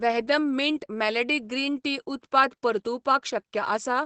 वहदम mint melody green tea उत्पाद परतुवपाक शक्य आसा?